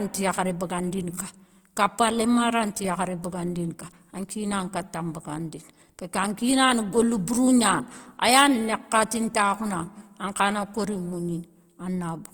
rante yakharé bagandine ka, kapaléma rante yakharé bagandine ka, an kina nkate an bagandine. Paske an kina ne golou bourou niane, a yane nékatintakhoune anŋe, an kha na kori mougnine, an na bogue.